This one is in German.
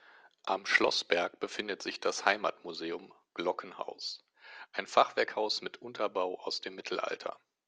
Am Schlossberg befindet sich das Heimatmuseum „Glockenhaus“, ein Fachwerkhaus mit Unterbau aus dem Mittelalter.